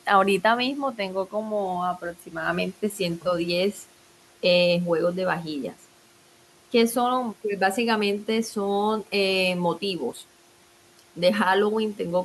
ahorita mismo tengo como aproximadamente 110 eh, juegos de vajillas, que son, pues básicamente son eh, motivos. De Halloween tengo